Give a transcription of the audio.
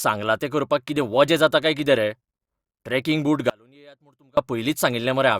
सांगलां तें करपाक कितें वजें जाता काय कितें रे? ट्रॅकिंग बूट पयलींच सांगिल्लें मरे